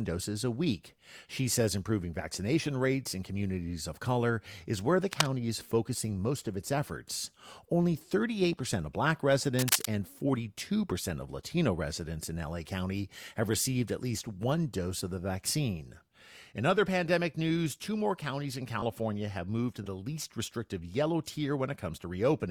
doses a week. She says improving vaccination rates in communities of color is where the county is focusing most of its efforts. Only 38% of black residents and 42% of Latino residents in LA County have received at least one dose of the vaccine. In other pandemic news, two more counties in California have moved to the least restrictive yellow tier when it comes to reopening.